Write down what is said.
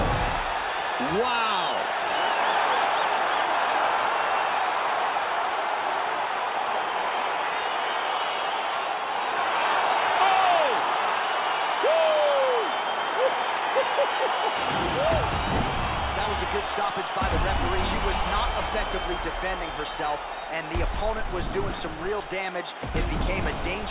good stoppage by the referee. She was not effectively defending herself, and the opponent was doing some real damage. It became a dangerous